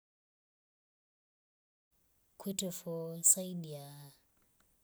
kunu duniani kwetre foo saidia ya